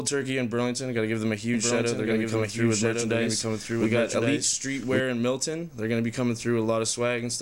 Turkey in Burlington. Got to give them a huge shout out. They're going to be coming through with merchandise. We got Elite Streetwear in Milton. They're going to be coming through with a lot of swag and stuff